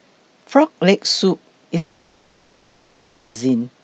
Frog Leg Soup IS Cuisine